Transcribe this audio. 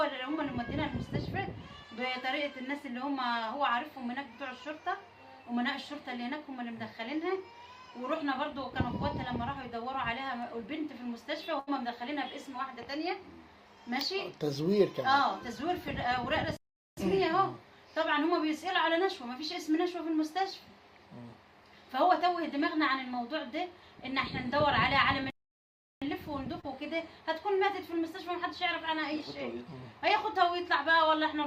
اللي هم اللي مودينا المستشفى بطريقه الناس اللي هم هو عارفهم هناك بتوع الشرطه ومناء الشرطه اللي هناك هم اللي مدخلينها ورحنا برضو كانوا اخواتها لما راحوا يدوروا عليها البنت في المستشفى وهم مدخلينها باسم واحده ثانيه ماشي آه، تزوير كمان اه تزوير في اوراق آه، رسميه اهو طبعا هم بيسالوا على نشوه ما فيش اسم نشوه في المستشفى فهو توه دماغنا عن الموضوع ده ان احنا ندور عليها على ما نلف وندف وكده هتكون ماتت في المستشفى ومحدش يعرف عنها اي شيء هياخدها ويطلع بقى ولا احنا